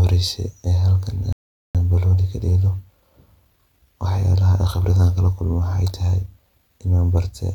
horeysay, Aya halkan banooni kudeeloh waxaa lahay Qeebrat leeyahay waxaytahay Ina baartay